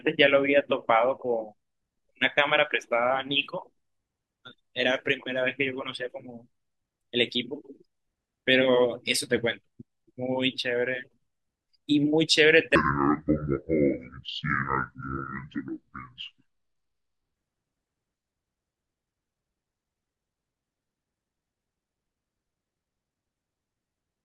antes ya lo había topado con una cámara prestada a Nico, era la primera vez que yo conocía como el equipo pero eso te cuento, muy chévere y muy chévere tenerlo como hobby, si en algún momento lo piensas.